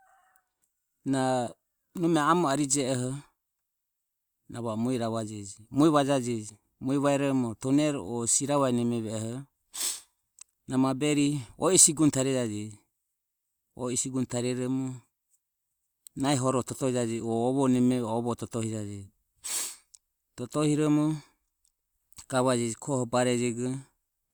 na nome ame arijeoho na va o mue ravajeje. Na mue vajaje mue vairomo tone o sirava nemeveoho na ma bureri o i sigune tariro romo hore totohijaje je o ovoho totohijajeje totohiromo gavajeje koho barejego na